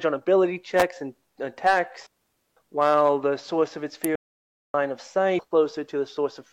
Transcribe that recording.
on ability checks and attacks, while the source of its fear line of sight, closer to the source of